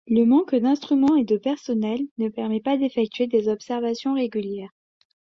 Le manque d'instruments et de personnel ne permet par d'effectuer des observations régulières.